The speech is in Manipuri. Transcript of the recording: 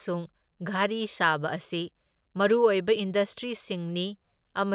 ꯑꯃꯁꯨꯡ ꯘꯔꯤ ꯁꯥꯕ ꯑꯁꯤ ꯃꯔꯨꯑꯣꯏꯕ ꯏꯟꯗꯁꯇ꯭ꯔꯤꯁꯤꯡꯅꯤ